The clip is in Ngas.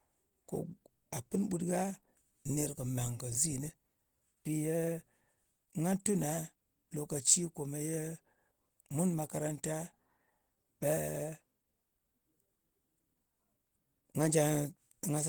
Ko gha pɨn ɓut gha ner kɨ màng kɨ nzinɨ. Mpi ye nga tuna, lokaci ye mun makaranta, ɓe nga se